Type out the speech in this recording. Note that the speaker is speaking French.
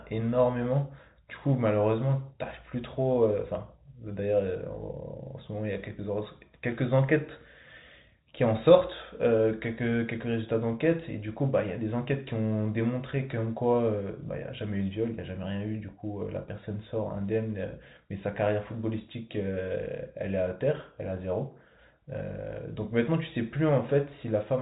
énormément. Du coup, malheureusement, t'arrives plus trop. euh, Enfin, d'ailleurs, euh, en, en ce moment, il y a quelques, en- quelques enquêtes qui en sortent, euh, quelques, quelques résultats d'enquête, et du coup, bah, il y a des enquêtes qui ont démontré comme quoi euh, bah, il n'y a jamais eu de viol, il n'y a jamais rien eu, du coup, euh, la personne sort indemne, euh, mais sa carrière footballistique, euh, elle est à terre, elle est à zéro. Euh, donc maintenant, tu sais plus en fait si la femme